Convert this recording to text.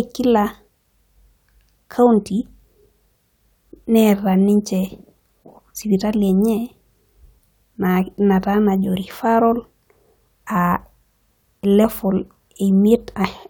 Kila county neeta ninche sipitali enye Ina taa najo referral aa level eimiet